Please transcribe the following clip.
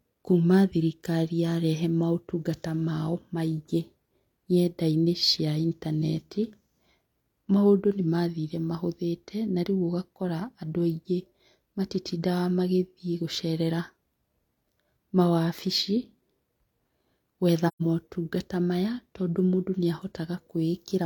Kuma thirikari yarehe motungata mao maingĩ nenda-inĩ cia intaneti, maũndũ nĩ mathire mahũthĩte na rĩu ũgakora andũ aingĩ matitindaga magĩthiĩ gũcerera ma wabici, gwetha motungata maya tondũ mũndũ nĩ ahotaga kwĩĩkĩra